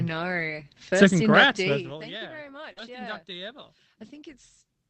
know. First so congrats, inductee. First all, Thank yeah. you very much. First yeah. inductee ever. I think it's